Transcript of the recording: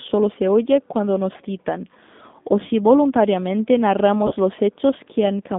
solo se oye cuando nos citan, o si voluntariamente narramos los hechos que han